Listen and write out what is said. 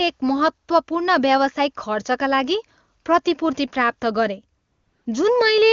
एक महत्त्वपूर्ण व्यावसायिक खर्चका लागि प्रतिपूर्ति प्राप्त गरेँ जुन मैले